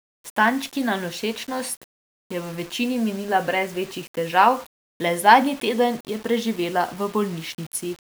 Stančkina nosečnost je večinoma minila brez večjih težav, le zadnji teden je preživela v bolnišnici.